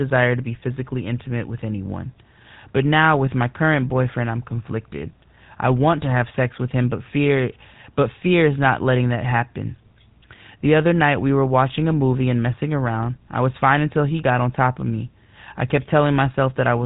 desire to be physically intimate with anyone. But now, with my current boyfriend, I'm conflicted. I want to have sex with him, but fear but fear is not letting that happen. The other night, we were watching a movie and messing around. I was fine until he got on top of me. I kept telling myself that I was